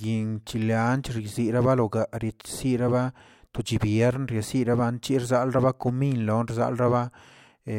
yin' chile anch riziribaloka ritsiriba to chi biern resireba chersaldabakw mil lonsarabakw